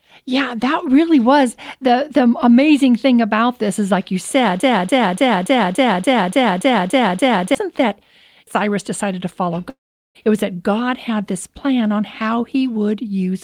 Yeah, that really was the the amazing thing about this is like you said Wasn't that Cyrus decided to follow It was that God had this plan on how he would use